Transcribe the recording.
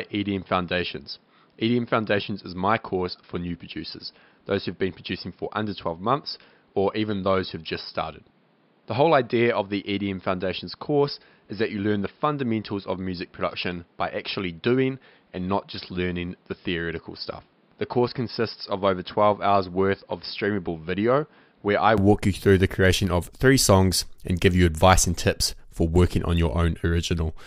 EDM Foundations. EDM Foundations is my course for new producers, those who've been producing for under 12 months, or even those who've just started. The whole idea of the EDM Foundations course is that you learn the fundamentals of music production by actually doing and not just learning the theoretical stuff. The course consists of over 12 hours worth of streamable video where I walk you through the creation of three songs and give you advice and tips for working on your own original